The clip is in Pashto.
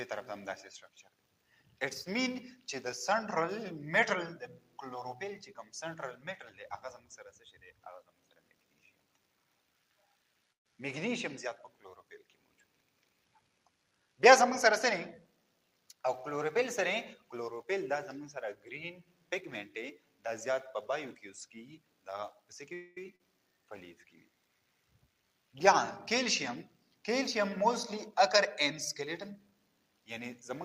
طرف ته هم داسې سټرکچر دی اټس مین چې د سنټرل میټل د کلوروفیل چې کوم سنټرل میټل دی هغه زمونږ سره څه شي دی هغه زمونږ سره میګنیشیم میګنیشیم زیات په کلوروفیل بیا زمونږ سره سره او کلوروفیل سره کلوروفیل دا زمونږ سره گرین پیگمنٹ دی دا زیات په بایو کې اوس کی دا څه کوي فلیز کوي بیا کیلشیم کیلشیم موستلی اکر ان سکلیټن یعنی زمونږ